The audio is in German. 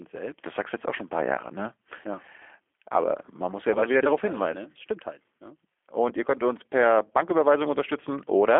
uns selbst. Das sagst du jetzt auch schon ein paar Jahre, ne? Ja. Aber man muss ja Aber mal wieder darauf halt, hinweisen. Halt, ne? Stimmt halt. Ne? Und ihr könnt uns per Banküberweisung unterstützen oder